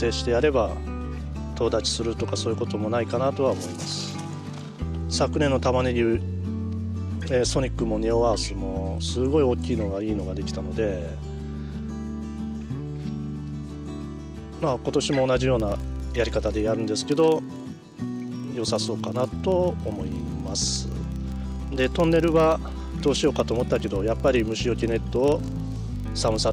整してやればとう立ちするとかそういうこともないかなとは思います昨年の玉ねぎえソニックもネオアースもすごい大きいのがいいのができたので、まあ、今年も同じようなやり方でやるんですけど良さそうかなと思いますでトンネルはどうしようかと思ったけどやっぱり虫よけネットを寒さ